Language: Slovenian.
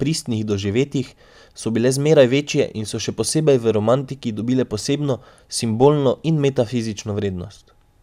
pristnih doživetjih so bile zmeraj večje in so še posebej v romantiki dobile posebno, simbolno in metafizično vrednost.